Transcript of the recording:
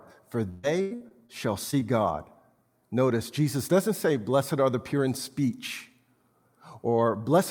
for they shall see God. Notice, Jesus doesn't say, Blessed are the pure in speech, or Blessed